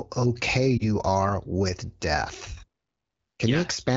okay you are with death. Can yes. you expand